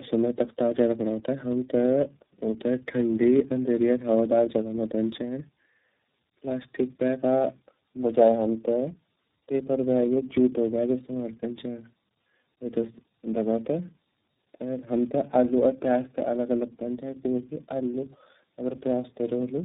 समय ते ताज़ा रखड़ों ते हमते ऊते ठंडी अँधेरी अर हवादार जगह मा धन चैन्ड प्लास्टिक बैगा बजाय हमते पेपर बैग या जुटो बैग इस्तेमाल कन चैन्ड वेते धनो ते, अर हमते अल्लूअर प्याज अलग-अलग धन चैन्ड किले की अल्लू अर प्याज